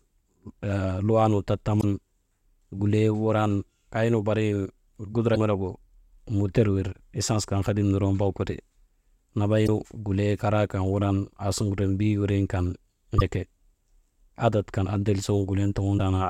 haa luwaanu tattaman gulee wuran kaynu barigu gudurak melegu muter wir esens kan hedim niregu mbok wiri nambaynu gulee karaa kan wuran rembii wirin kan njake, adat kan adil su gulen tuŋun tandaa